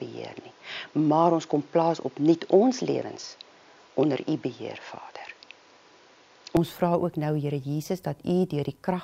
beheer nie, maar ons kom plaas op nuut ons lewens onder U beheer, Vader. Ons vra ook nou Here Jesus dat U deur die krag